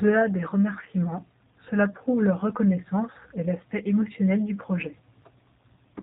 Au-delà des remerciements, cela prouve leur reconnaissance et l'aspect émotionnel du projet.